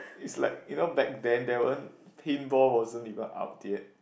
is like you know back then there weren't paintball wasn't even out yet